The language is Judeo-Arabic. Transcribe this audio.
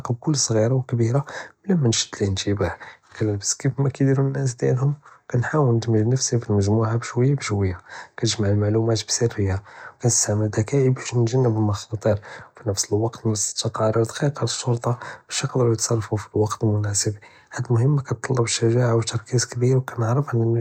כל סג'ירה ו קבירה בלא מנדשד אלאינתיבאה כנלבס כיף כמידירו הנאס דיעלהום ו כנאול נדמג נפסי פי אלמג'מו'ע בשווי בשווי כנאג'מע אלמעלומאת בסריה כנסתעמל דכאאי באש נתגנב אלמכ'אתר ו פי נפס אלואקט נוסתקיר לחייט אלשוטרה באש יקדארו יתסראפו פאלואקט אלמונאסב האד אלממנייה כאטלב אלשג'אעה ו אלתרכיז אלכביר ו קאנערף ענ